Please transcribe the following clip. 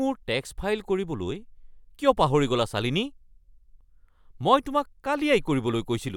মোৰ tax file কৰিবলৈ কিয় পাহৰি গ'লা, শ্বালিনী? মই তোমাক কালিয়েই কৰিবলৈ কৈছিলোঁ।